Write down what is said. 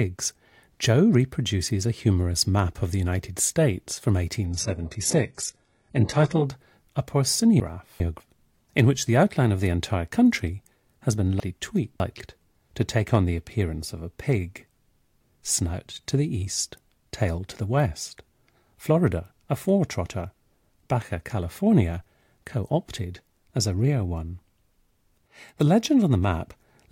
Pigs, Joe reproduces a humorous map of the United States from 1876, entitled A Porcineograph, in which the outline of the entire country has been lightly tweaked to take on the appearance of a pig. Snout to the east, tail to the west. Florida, a fore-trotter, Baja California, co opted as a rear one. The legend on the map